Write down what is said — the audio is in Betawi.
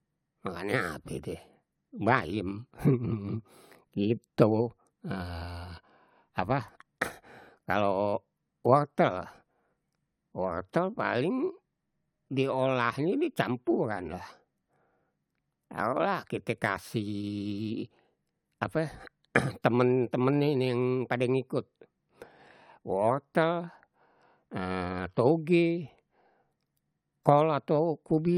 makanye ape die bayem gitu, nah apa kalau wortel, wortel paling diolahnye di campuran lah, taruklah kita kasih ape temen- temennye ini yang paling ngikut, wortel toge, kol atau kubis.